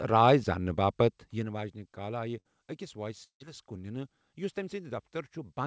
راے زاننہٕ باپت یِنہٕ واجِنہِ كالہٕ آیہ اكِس وایس میلس كٗن نِنہٕ یٗس تمہِ سٗند 'دفتر چھٗ بند'